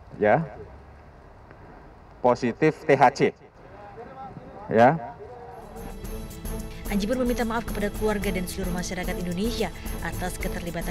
ya positif THC. Ya. Anji pun meminta maaf kepada keluarga dan seluruh masyarakat Indonesia atas keterlibatan